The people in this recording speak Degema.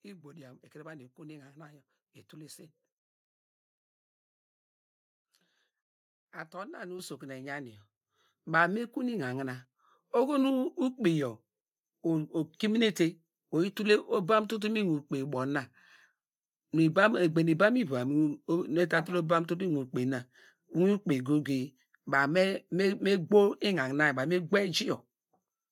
igbediam etulese, ator na nu usokun eyon yor baw me kun en̄an̄inã oho nu ukpe yor okiminete oyi tul te obam ututu mu ukpe ubo na nu igbeny nu ibam iva nu me ta tul obam ututu muwin ukpe ubona baw me gbow en̄an̄inã, baw